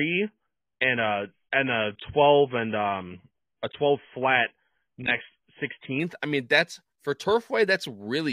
3 and a and a 12 and um a 12 flat next 16th. I mean, that's for Turfway, that's really